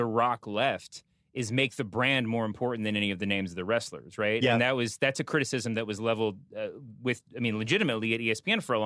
Rock left is make the brand more important than any of the names of the wrestlers, right? Yeah. And that was that's a criticism that was leveled uh, with, I mean, legitimately at ESPN for a